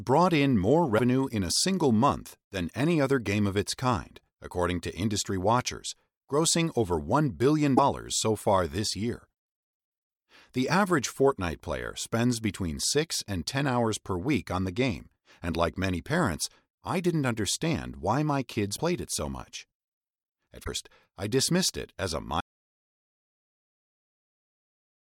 brought in more revenue in a single month than any other game of its kind, according to industry watchers, grossing over $1 billion so far this year. The average Fortnite player spends between 6 and 10 hours per week on the game, and like many parents, I didn't understand why my kids played it so much. At first, I dismissed it as a mind